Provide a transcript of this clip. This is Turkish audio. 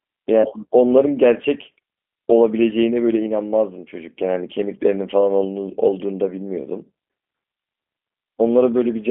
Yani onların gerçek olabileceğine böyle inanmazdım çocukken. Hani kemiklerinin falan olduğunu, olduğunu da bilmiyordum. Onları böyle bir